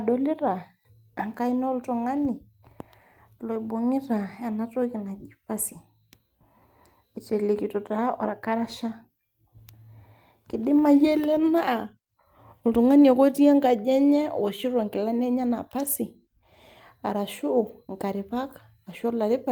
kadolita, enkaina oltung'ani loibung'ita enatoki naji pasi. Itelekito taa orkarasha. Idimayu ele naa, oltung'ani ake otii enkaji enye owoshito nkilani enyanak pasi, arashu inkaripak ashu olaripani,